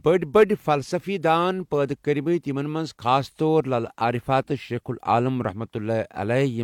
بٔڑۍ بٔڑۍ فلسفی دان پٲدٕ کٔرمٕتۍ یِمن منٛز خاص طور للٕہ عٲرفا تہٕ شیخُ العالم رحمتُ اللٰہِ علیٰ یِم